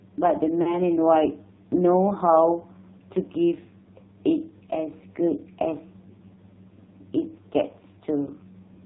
but the Men in White know how to give it as good as it gets too